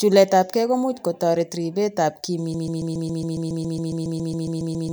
Chuletab gee ko much kotoreti ribetab kimitetab